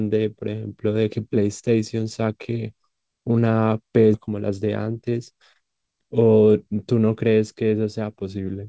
de, por ejemplo, de que PlayStation saque una PSP como las de antes, o tú no crees que eso sea posible.